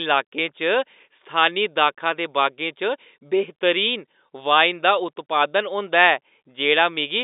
लाकें च स्थानी दाखा दे बागें च बेह्तरीन वाइन दा उत्पादन होंदा ऐ, जेह्ड़ा मिगी